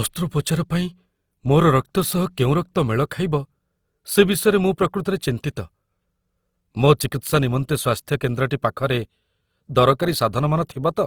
ଅସ୍ତ୍ରୋପଚାର ପାଇଁ, ମୋର ରକ୍ତ ସହ କେଉଁ ରକ୍ତ ମେଳ ଖାଇବ, ସେ ବିଷୟରେ ମୁଁ ପ୍ରକୃତରେ ଚିନ୍ତିତ। ମୋ' ଚିକିତ୍ସା ନିମନ୍ତେ ସ୍ୱାସ୍ଥ୍ୟକେନ୍ଦ୍ରଟି ପାଖରେ ଦରକାରୀ ସାଧନମାନ ଥିବ ତ?